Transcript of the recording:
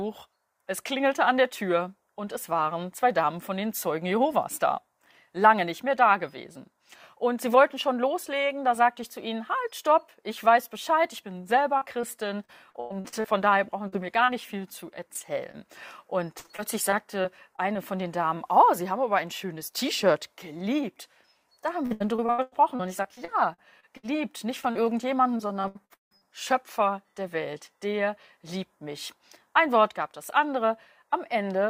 Besuch. Es klingelte an der Tür und es waren zwei Damen von den Zeugen Jehovas da. Lange nicht mehr da gewesen. Und sie wollten schon loslegen, da sagte ich zu ihnen, halt, stopp, ich weiß Bescheid, ich bin selber Christin und von daher brauchen sie mir gar nicht viel zu erzählen. Und plötzlich sagte eine von den Damen, oh, sie haben aber ein schönes T-Shirt, geliebt. Da haben wir dann drüber gesprochen und ich sagte, ja, geliebt, nicht von irgendjemandem, sondern vom Schöpfer der Welt. Der liebt mich. Ein Wort gab das andere. Am Ende